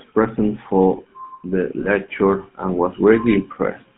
present for the lecture and was greatly impressed.